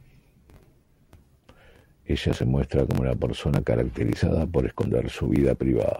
Ella se muestra como una persona caracterizada por esconder su vida privada.